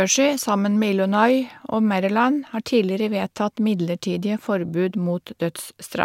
Jersey, sammen med Illinois og Maryland, har tidligere vedtatt midlertidige forbud mot dødsstraff.